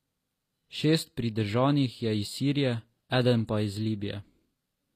Šest pridržanih je iz Sirije, eden pa iz Libije.